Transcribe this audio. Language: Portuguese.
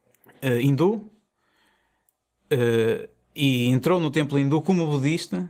hindu uh, e entrou no templo hindu como budista